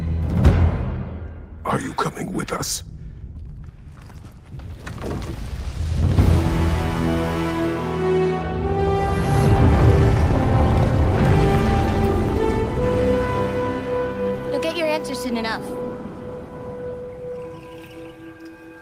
Are you coming with us? soon enough.